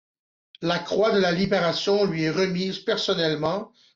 La croix de la Libération lui est remise personnellement